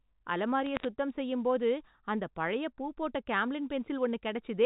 அலமாரிய சுத்தம் செய்யும்போது அந்தப் பழைய பூ போட்ட கேம்லின் பென்சில் ஒன்னு கிடைச்சசுதே!